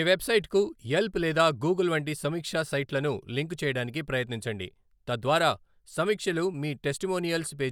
వెబ్సైట్కు Yelp లేదా Google వంటి సమీక్షా సైట్లను లింక్ చేయడానికి ప్రయత్నించండి, తద్వారా సమీక్షలు మీ టెస్టిమోనియల్స్